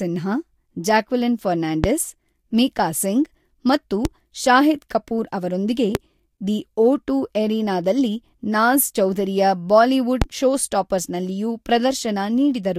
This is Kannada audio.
ಸಿನ್ಹಾ, ಜಾಕ್ವೆಲಿನ್ ಫರ್ನಾಂಡೀಸ್, ಮೀಕಾ ಸಿಂಗ್ ಮತ್ತು ಶಾಹಿದ್ ಕಪೂರ್ ಅವರೊಂದಿಗೆ ದಿ ಓಟು ಎರೀನಾದಲ್ಲಿ ನಾಜ಼್ ಚೌಧರಿಯ ಬಾಲಿವುಡ್ ಷೋಸ್ಟಾಪರ್ಸ್‌ನಲ್ಲಿಯೂ ಪ್ರದರ್ಶನ ನೀಡಿದರು.